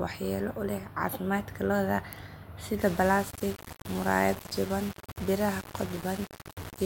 waxyeello u leh caafimaadka lo’da sida balaastiig, muraayad jaban, biraha qodban,